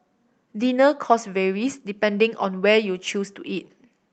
dinner cost varies depending on where you choose to eat